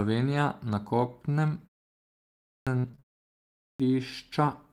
Slovenija na kopnem, razen Mirišča,